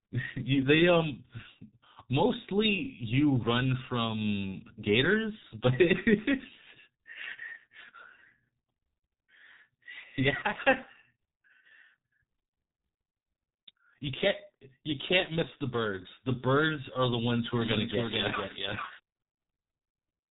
You, they um mostly you run from gators, but yeah. You can't you can't miss the birds. The birds are the ones who are going to get you.